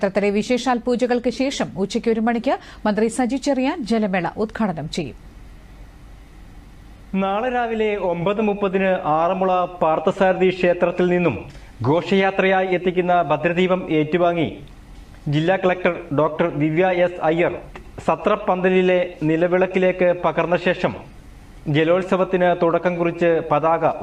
ക്ഷേത്രത്തിലെ വിശേഷാൽ പൂജകൾക്ക് ശേഷം ഉച്ചയ്ക്ക് ഒരു മണിക്ക് മന്ത്രി സജി ചെറിയാൻ ജലമേള ഉദ്ഘാടനം ചെയ്യും നാളെ രാവിലെ ഒമ്പത് മുപ്പതിന് ആറന്മുള പാർത്ഥസാരഥി ക്ഷേത്രത്തിൽ നിന്നും ഘോഷയാത്രയായി എത്തിക്കുന്ന ഭദ്രദീപം ഏറ്റുവാങ്ങി ജില്ലാ collector doctor Divya S Iyer സത്രപ്പന്തലിലെ നിലവിളക്കിലേക്ക് പകർന്ന ശേഷം ജലോത്സവത്തിന് തുടക്കം കുറിച്ച് പതാക